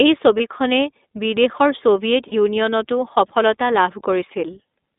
এই ছবিখনে বিদেশৰ ছোভিয়েট ইউনিয়নতো সফলতা লাভ কৰিছিল।